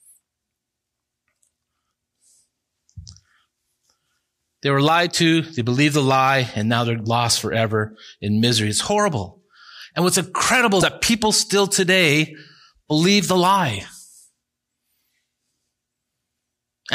They were lied to, they believed the lie, and now they're lost forever in misery. It's horrible. And what's incredible that people still today believe the lie.